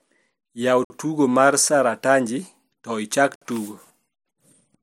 yaw tugo mar sataranji to ichak tugo